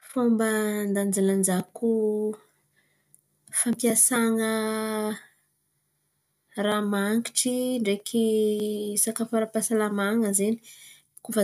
Fômba andanjalanjako fampiasan̈a raha mangitry ndraiky sakafo ara-pahasalaman̈a zen̈y kôa fa